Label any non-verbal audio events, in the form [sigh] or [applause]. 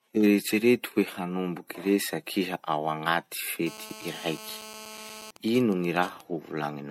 Eritsereto hoe hanomboky resaky iha ao agnaty fety iraky. [noise] Ino gny raha ho volagninao?